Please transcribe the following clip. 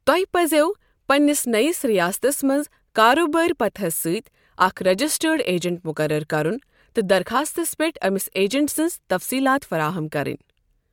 تۄہہِ پزٮ۪و پنٛنس نٔوس ریاستَس منٛز کاربٲرۍ پتہَس سۭتۍ اکھ رجسٹرڈ ایجنٹ مقرر کرن تہٕ درخاستس پٮ۪ٹھ أمس ایجنٹ سٕنٛز تفصیلات فراہم کرٕنۍ۔